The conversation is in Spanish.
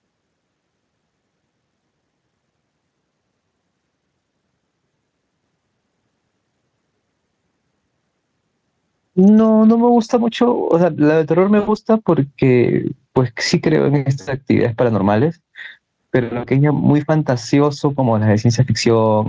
No, no me gusta mucho, o sea, la de terror me gusta porque, pues sí creo en esto actividades paranormales, pero lo que es ya muy fantasioso, como las de ciencia ficción,